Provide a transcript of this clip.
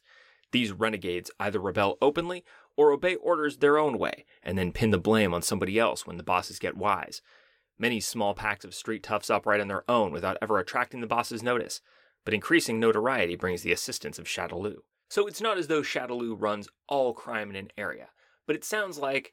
These renegades either rebel openly or obey orders their own way and then pin the blame on somebody else when the bosses get wise. Many small packs of street toughs operate on their own without ever attracting the boss's notice, but increasing notoriety brings the assistance of Shadaloo. So it's not as though Shadaloo runs all crime in an area, but it sounds like